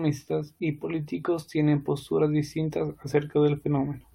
economistas y políticos tienen posturas distintas acerca del fenómeno.